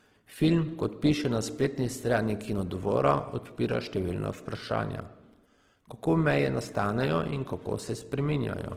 Film, kot piše na spletni strani Kinodvora, odpira številna vprašanja: "Kako meje nastanejo in kako se spreminjajo?